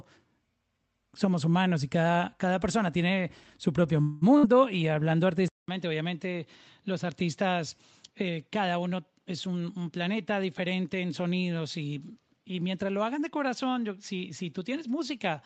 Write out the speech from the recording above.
somos humanos y cada, cada persona tiene su propio mundo y hablando artísticamente, obviamente los artistas, eh, cada uno es un, planeta diferente en sonidos y, y, mientras lo hagan de corazón, yo, si, si tú tienes música,